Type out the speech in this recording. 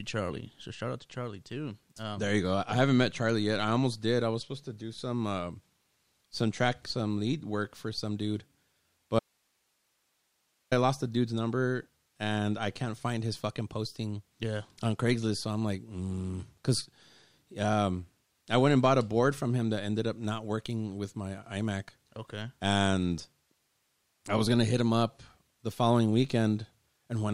Charlie. So shout out to Charlie too. Um, there you go. I haven't met Charlie yet. I almost did. I was supposed to do some uh, some track, some lead work for some dude, I lost the dude's number and I can't find his fucking posting. Yeah, on Craigslist. So I'm like, because mm. um, I went and bought a board from him that ended up not working with my iMac. Okay, and I was gonna hit him up the following weekend, and when